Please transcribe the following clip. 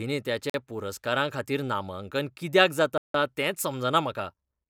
अभिनेत्याचें पुरस्कारांखातीर नामांकन कित्याक जाता तेंच समजना म्हाका.